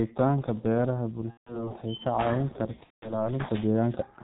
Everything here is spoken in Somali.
Abuuritaanka beeraha bulshada waxay ka caawin kartaa ilaalinta deegaanka.